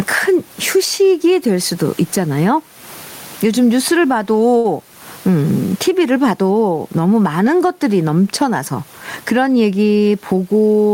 큰 휴식이 될 수도 있잖아요. 요즘 뉴스를 봐도 음, TV를 봐도 너무 많은 것들이 넘쳐나서 그런 얘기 보고